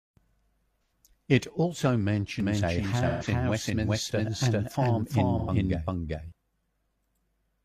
It also mentions a house in Westminster and farm in Bungay.